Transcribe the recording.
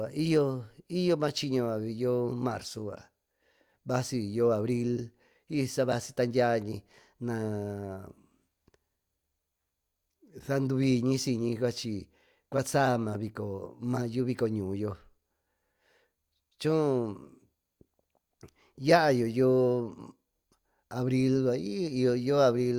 cubi y yo ma chiño yucua y yo marzo vasi yoo abril ijo basi tandya baanduuiñy siyñi cuachi cua saa mayo bico ñuuyo choon yaayo abril y yo abril